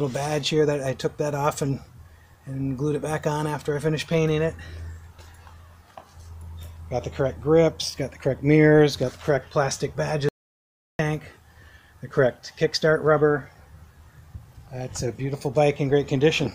badge here that I took that off and, and glued it back on after I finished painting it. Got the correct grips, got the correct mirrors, got the correct plastic badges tank the correct kickstart rubber. That's a beautiful bike in great condition.